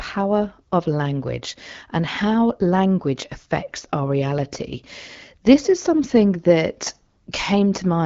power of language and how language affects our reality. This is something that came to